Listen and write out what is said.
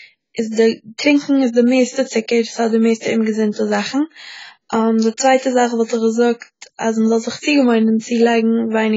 איז די טרינקען איז די מערסטע צוקער ס'האט די מערסטע אומגעזונטער זאכן, די צווייטע זאך וואלט איך געזאגט אז מ'זאל זיך צוגעוואוינען צו לייגן ווייניגער